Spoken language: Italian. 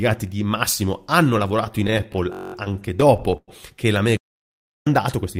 di Massimo hanno lavorato in Apple anche dopo che l'Amego andato, questo